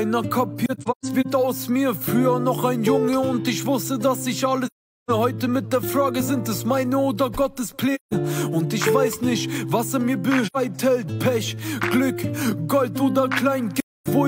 Keiner kapiert, was wird aus mir. Früher noch ein Junge und ich wusste, dass ich alles Heute mit der Frage, sind es meine oder Gottes Pläne? Und ich weiß nicht, was er mir bereithält. Pech, Glück, Gold oder Kleingeld. Wo